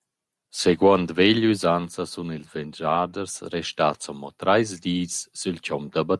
Seguond vegl’üsanza sun ils vendschaders restats amo trais dis sül chomp da